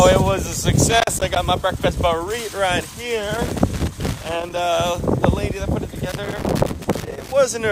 it was a success. I got my breakfast burrito right here, and uh, the lady that put it together, it wasn't her